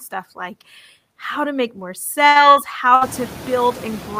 Stuff like how to make more sales, how to build and